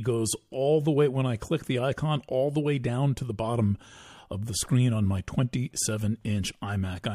goes all the way, when I click the icon, all the way down to the bottom of the screen on my 27 inch iMac. I